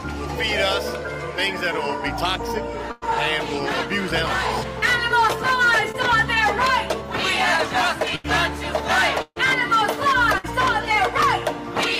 will feed us things that will be toxic and will abuse animals.